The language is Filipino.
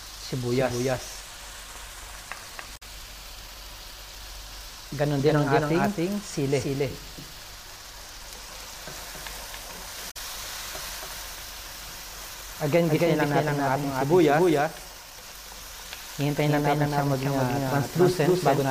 sibuyas. Ganon din ang ating sili. Again, gisayin lang natin yung ating sibuyas. Hihintayin lang natin siyang maging uh, translucent bago